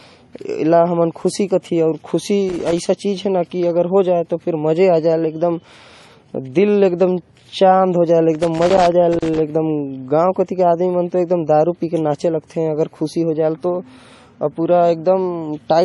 दारू पी के नाचे लगथे